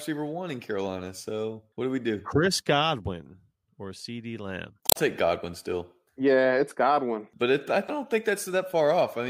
receiver one in Carolina. So what do we do? Chris Godwin or CD Lamb? take Godwin still. Yeah, it's Godwin. But it, I don't think that's that far off. I